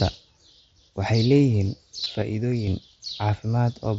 waxay leeyihiin faa'iidooyin caafimaad oo